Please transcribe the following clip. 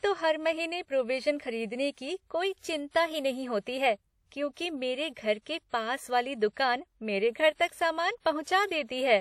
तो हर महीने प्रोविजिन खरीदने की कोई चिंता ही नहीं होती है, क्योंकि मेरे घर के पास वाली दुकान मेरे घर तक सामान पहुँचा देती है।